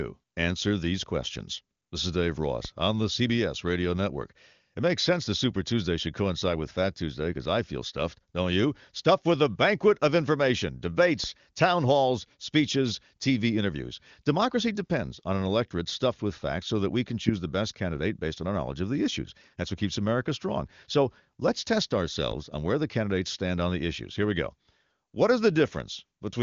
answer these questions? This is Dave Ross on the CBS Radio Network. It makes sense that Super Tuesday should coincide with Fat Tuesday because I feel stuffed, don't you? Stuffed with a banquet of information, debates, town halls, speeches, TV interviews. Democracy depends on an electorate stuffed with facts so that we can choose the best candidate based on our knowledge of the issues. That's what keeps America strong. So let's test ourselves on where the candidates stand on the issues. Here we go. What is the difference between